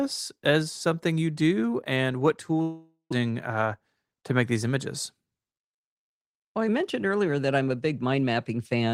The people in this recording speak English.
this as something you do? And what tools using uh, to make these images? Well, I mentioned earlier that I'm a big mind mapping fan,